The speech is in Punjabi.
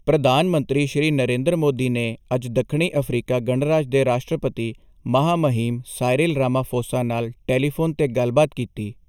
ਪ੍ਰਧਾਨ ਮੰਤਰੀ ਸ਼੍ਰੀ ਨਰੇਂਦਰ ਮੋਦੀ ਨੇ ਅੱਜ ਦੱਖਣੀ ਅਫ਼ਰੀਕਾ ਗਣਰਾਜ ਦੇ ਰਾਸ਼ਟਰਪਤੀ ਮਹਾਮਹਿਮ ਸਾਇਰਿਲ ਰਾਮਾਫ਼ੋਸਾ ਨਾਲ ਟੈਲੀਫ਼ੋਨ ਤੇ ਗੱਲਬਾਤ ਕੀਤੀ।